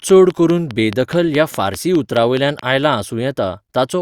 चड करून बेदखल ह्या फार्सी उतरावयल्यान आयलां आसूं येता, ताचो